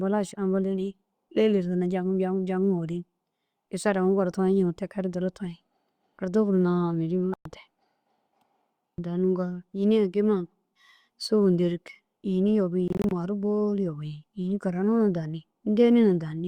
ambelas ambêleni lêle ru ginna jaŋi jaŋi fûri kisa ru ini gor toyi njiŋa ti kee ru duro toyi ôrdobuna ŋûliru narde daha nûkar. sûgu interig yîni yobig yîni maru bôli yobig yîni karanu na dani ndêni na danni